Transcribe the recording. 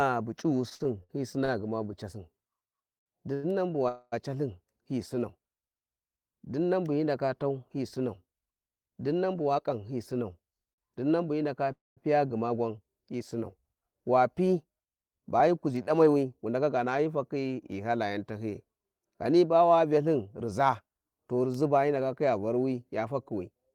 bu c'ughu hi sina gma bu calthin, hi sinau, dinnan bu hi ndaka tau hi sinau, dinnan bu wa kan hi sinau, dinnan bu hi ndaka piya gma gwan hi sinau, wa pi ba hi kuzi damai wi wundaka ga naha hi fakhi ghi hala yan tahyiyai ghani ba wa vyalthin riza to rizi ba hi ndake khiya varwi ja fakhiwi,